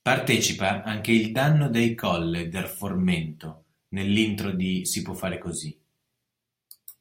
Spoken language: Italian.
Partecipa anche il Danno dei Colle der Fomento nell'intro di "Si può fare così".